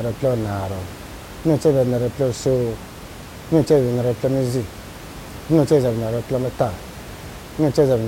plɔ anarɔ runo abɛɛ ɔsɔ̄ zabɛ acɛɛ plɔ asoo, runo abɛɛ ɔsɔ̄ zabɛ acɛɛ plɔ mizi, runo abɛɛ ɔsɔ̄ zabɛ acɛɛ plɔ muta, runo abɛɛ ɔsɔ̄ zabɛ acɛɛ plɔ runɔ, runo abɛɛ ɔsɔ̄ zabɛ acɛɛ plɔ zacɛ, runo abɛɛ ɔsɔ̄ zabɛ anarɔ, runo abɛɛ ɔsɔ̄ zabɛ anarɔ plɔ lo, runo abɛɛ ɔsɔ̄ zabɛ anarɔ plɔ abɛɛ, runo abɛɛ ɔsɔ̄ zabɛ anarɔ plɔ acɛɛ, runo abɛɛ ɔsɔ̄ zabɛ anarɔ plɔ anarɔ, runo abɛɛ ɔsɔ̄ zabɛ anarɔ plɔ asoo, runo abɛɛ ɔsɔ̄ zabɛ anarɔ plɔ mizi, runo abɛɛ ɔsɔ̄ zabɛ anarɔ plɔ muta, runo abɛɛ ɔsɔ̄ zabɛ